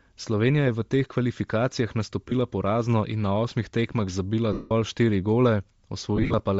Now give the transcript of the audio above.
Slovenija je v teh kvalifikacijah nastopila porazno in na osmih tekmah zabila zgolj štiri gole, osvojila pa